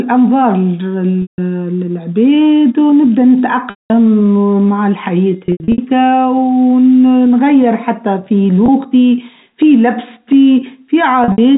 الأنظار للعباد ونبدأ نتأقلم مع الحياة ذيكة ونغير حتى في لوغتي في لبستي في عاديتي